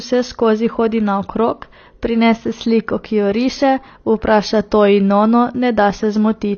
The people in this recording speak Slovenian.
vseskozi hodi naokrog, prinese sliko, ki jo riše, vpraša to in ono, ne da se zmotiti.